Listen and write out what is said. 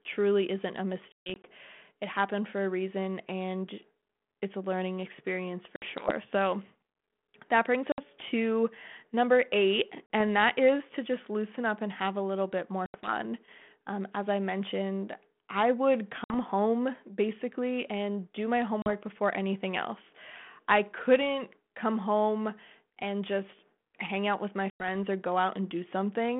truly isn't a mistake. It happened for a reason and it's a learning experience for So that brings us to number eight, and that is to just loosen up and have a little bit more fun. Um, as I mentioned, I would come home basically and do my homework before anything else. I couldn't come home and just hang out with my friends or go out and do something